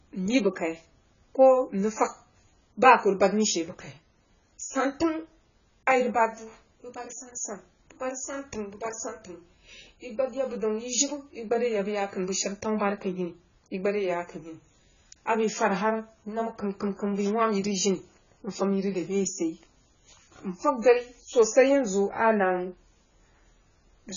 Myi bəg kai? Mkah ríg fag bah a kuh rig bahd mai she bəg kai santəng a yi rig bahd buh bubari san-asan bubari santang bubari santəng yi gbad ya bəg daun yi jibə ya yag bəg yakənu bəg shar tanu babau a kihini a bəi fad har namma kəim kəim kəim wam yi rig jini nfan yi rig deh bəg a yi sedyai nfag dori sosai yanzu a nang